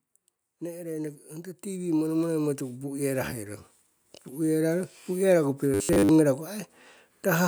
Ne'roi tv monomonoimo tuku pu'yerahe rong, puyeraku ai piro serving ngaraku rahah